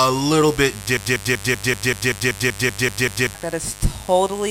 little bit different that it's totally